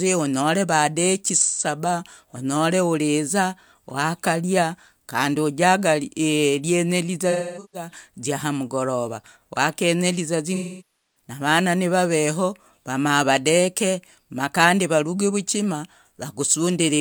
onyore vadechi saaba onyore uriza wakaria kandi ujaga rienyeliza zinguza zyahamgorova wakenyeliza zinguza na avana nivaveho mavad makandi varugi uvuchima vakusundiriku